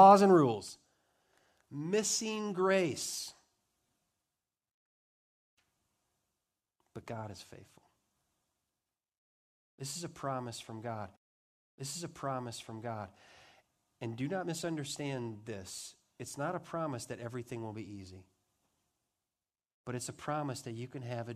laws and rules missing grace. But God is faithful. This is a promise from God. And do not misunderstand this. It's not a promise that everything will be easy, but it's a promise that you can have a